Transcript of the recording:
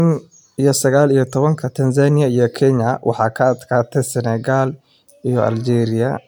iyo sagal iyo tobanka Tanzania iyo Kenya waxaa ka adkaaday Senegal iyo Algeria